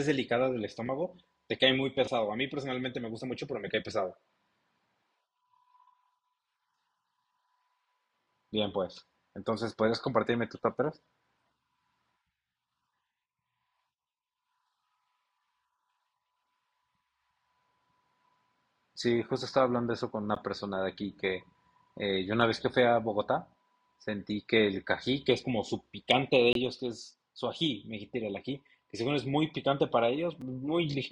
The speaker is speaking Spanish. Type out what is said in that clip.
delicada del estómago, te cae muy pesado. A mí personalmente me gusta mucho, pero me cae pesado. Bien, pues. Entonces, ¿podrías compartirme tu top tres Sí, justo estaba hablando de eso con una persona de aquí que eh, yo una vez que fui a Bogotá sentí que el cají, que es como su picante de ellos, que es su ají, me dijiste el ají, que según es muy picante para ellos, muy ligero